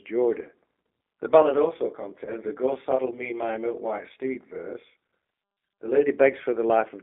Geordie. The ballad also contains the Go Saddle Me My Milk White Steed verse. The lady begs for the life of